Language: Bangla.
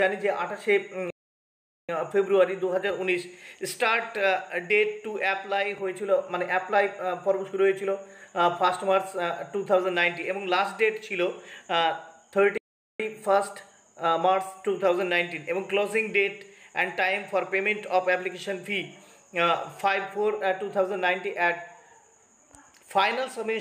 জানি যে আঠাশে ফেব্রুয়ারি দু স্টার্ট ডেট টু অ্যাপ্লাই হয়েছিল মানে অ্যাপ্লাই পর্ব শুরু হয়েছিল ফার্স্ট মার্চ টু এবং লাস্ট ডেট ছিল থার্টি ফার্স্ট মার্চ টু এবং closing date and time for payment of application fee five four two thousand ninety at final submission